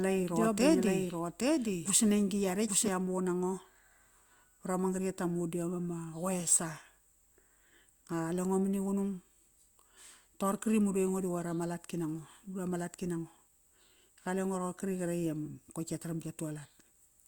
Yo ba ngi la i roqote di gu sneng gi yaretk, sia muqun nango varama ngariyet ta mudiom ama qoe sa. A qalengo maniqunung. Toqorkri mudu aingo di qoir ama latki nango, ba ma latki nango. Kalengo roqorkri qretk i qoir kia taram ya tualat